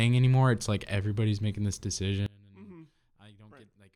anymore. It's like everybody's making this decision, and mm-hmm. I don't right. get like